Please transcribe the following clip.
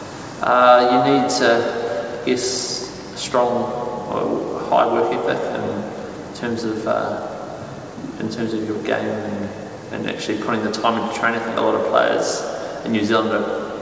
Uh, you need to, I guess, strong high work ethic in terms of uh, in terms of your game and, and, actually putting the time into training. I think a lot of players in New Zealand are